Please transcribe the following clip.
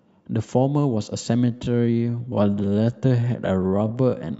the former was a cemetery while the latter had rubber and